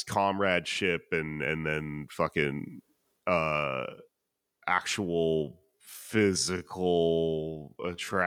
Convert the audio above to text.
comradeship and and then fucking uh, actual physical